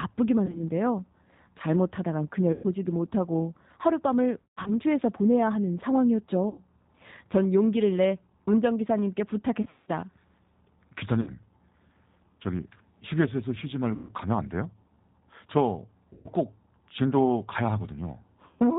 바쁘기만 했는데요. 잘못하다간 그녀를 보지도 못하고 하룻밤을 광주에서 보내야 하는 상황이었죠. 전 용기를 내 운전기사님께 부탁했습니다. 기사님, 저기 휴게소에서 쉬지 말고 가면 안 돼요? 저 꼭 진도 가야 하거든요.